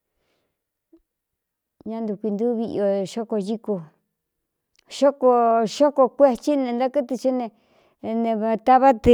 ñá ntukuintúvi io xóko ñíku xkoxóko kuethí ne ntákɨtɨ chɨ netavá tɨ